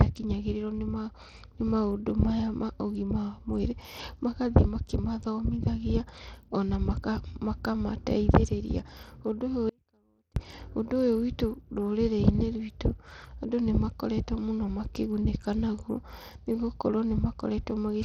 itakinyagĩrĩrwo nĩ maũndũ maya ma ũgima wa mwĩrĩ. Magathiĩ makĩmathomithagia ona makamateithĩrĩria. Ũndũ ũyũ rũrĩrĩ-inĩ ruitũ andũ nĩ makoretwo makĩgunĩka naguo nĩ gũkorwo nĩ makoretwo